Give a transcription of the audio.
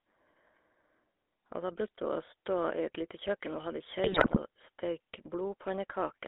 Og da brukte hun å stå i et lite kjøkken hun hadde i kjelleren, og steike blodpannekaker.